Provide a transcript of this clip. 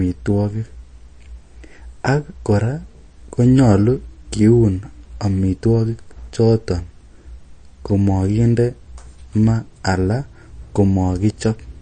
amitwokik ak kora konyolu kiun amitwokik choton komokinde maa alaa komokichob